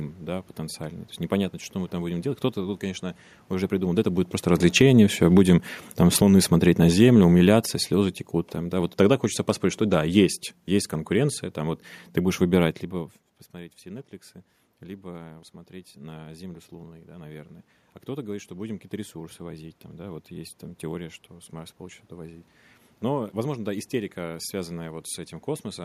да, потенциальный. То есть непонятно, что мы там будем делать. Кто-то тут, конечно, уже придумал, да, это будет просто развлечение, все, будем там слоны смотреть на Землю, умиляться, слезы текут там, да. Вот тогда хочется поспорить, что да, есть, есть конкуренция, там вот ты будешь выбирать либо посмотреть все Netflix, либо смотреть на Землю с Луной, да, наверное. А кто-то говорит, что будем какие-то ресурсы возить, там, да, вот есть там теория, что с Марса получится что возить. Но, возможно, да, истерика, связанная вот с этим космосом